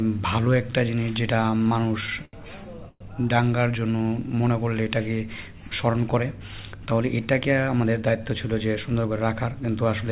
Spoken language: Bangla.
ভালো একটা জিনিস যেটা মানুষ ডাঙ্গার জন্য মনে করলে এটাকে স্মরণ করে তাহলে এটাকে আমাদের দায়িত্ব ছিল যে সুন্দর করে রাখার কিন্তু আসলে